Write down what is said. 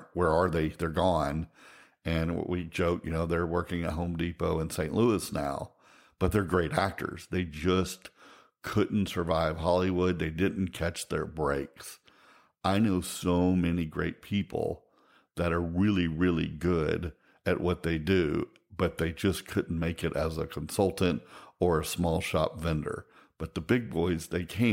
where are they? They're gone. And we joke, you know, they're working at Home Depot in St. Louis now, but they're great actors. They just couldn't survive Hollywood. They didn't catch their breaks. I know so many great people that are really, really good at what they do, but they just couldn't make it as a consultant or a small shop vendor. But the big boys, they